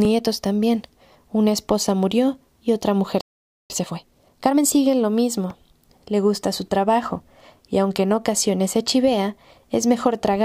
nietos también. Una esposa murió y otra mujer se fue. Carmen sigue en lo mismo, le gusta su trabajo, y aunque en ocasiones se chivea, es mejor tragarse